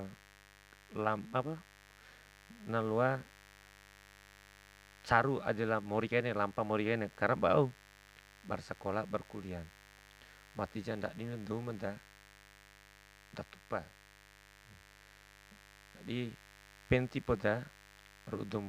lampamu, naloa caru ajala, mori kaim re lampa mori kaine, karena ba au, ba sakola, ba kulia, wati jan ndadi dou ma da tupa. Di penti poda ru'u dou